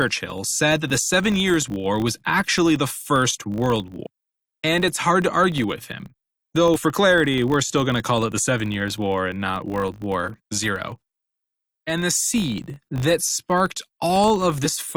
Churchill said that the Seven Years' War was actually the First World War. And it's hard to argue with him. Though, for clarity, we're still going to call it the Seven Years' War and not World War Zero. And the seed that sparked all of this